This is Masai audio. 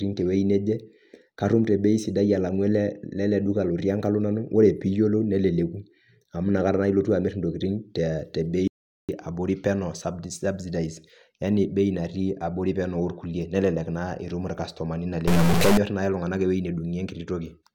tewoji neje, katum te bei sidai alangu eleleduka lotii enkalo nanu, wore piiyiolou neleleku, amu inakata ilotu amirr intokitin tebei abori peno subsidized. Yani bei natii abori peno orkulie, nelelek naa itum orkastomani naleng amu kenyor naa iltunganak ewoji nedungi enkiti toki.